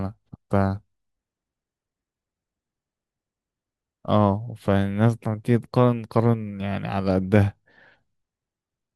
ف اه فالناس لما تيجي تقارن قارن يعني على قدها